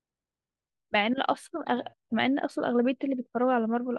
مع ان اصلا أغ... مع ان اصلا اغلبية اللي بيتفرجوا على مارفل